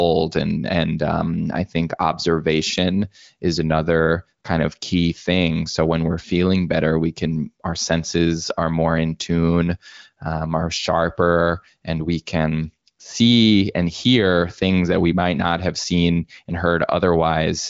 and and um, i think observation is another kind of key thing so when we're feeling better we can our senses are more in tune um, are sharper and we can see and hear things that we might not have seen and heard otherwise